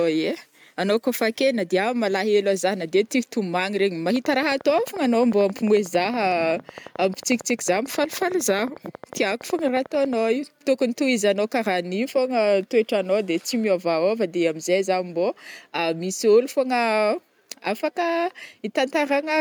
io ai, anao kô fa ake na dià malahelo aza ah na de ti tomoagny mahita ra atô fogna anô mbô ampimoehy zaha ampitsikitsiky za ampifalifaly za, tiako fogna ra ataonao io tokony tohizanao karagnio fôgna toetranô de tsy miôvaôva de amizay za mbo misy ôlo fogna afaka hitantaragna